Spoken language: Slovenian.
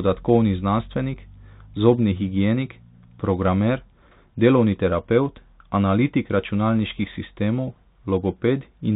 podatkovni znanstvenik, zobni higienik, programer, delovni terapevt, analitik računalniških sistemov, logoped